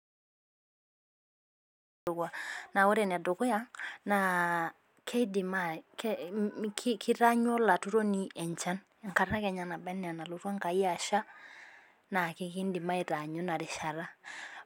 nairouwa naa , ore ene dukuya naa keidim keitaanyu olaturoni enchan enkata kenya naba anaa nalotu Enkai asha, naake kindim aitaanyu ina rishata.